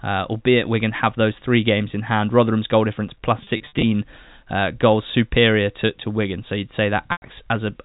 uh, albeit Wigan have those three games in hand. Rotherham's goal difference plus 16 uh, goals superior to, to Wigan, so you'd say that acts as a,